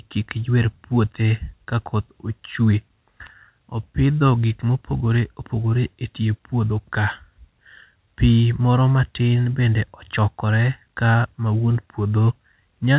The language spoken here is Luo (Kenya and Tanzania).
kik ywer puothe ka koth ochwe. Opidho gik ma opogore opogore e tie puodho ka. Pi moro matin bende ochokore ka ma wuon puodho nyalo